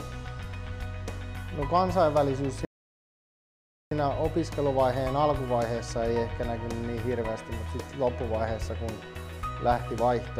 No kansainvälisyys siinä opiskeluvaiheen alkuvaiheessa ei ehkä näkynyt niin hirveästi, mutta sitten loppuvaiheessa kun lähti vaihtoon,